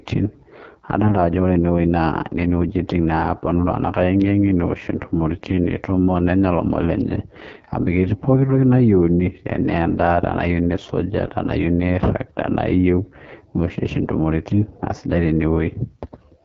adolta ajo ore ene wueii neishie ntumoritin nenya ilomon lenye amu ketii pooki toki nayieuni, tena endaa tenaa enkosujata tenaa iyieu nirag tena iyieu neoshi intumoritin sidai ene wueii.